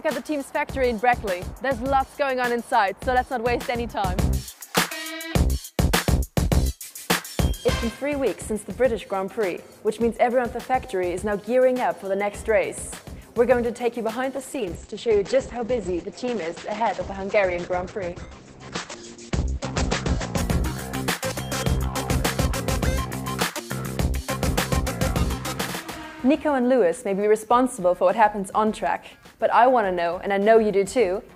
at the team's factory in Brackley. There's lots going on inside, so let's not waste any time. It's been three weeks since the British Grand Prix, which means everyone at the factory is now gearing up for the next race. We're going to take you behind the scenes to show you just how busy the team is ahead of the Hungarian Grand Prix. Nico and Lewis may be responsible for what happens on track, but I want to know, and I know you do too,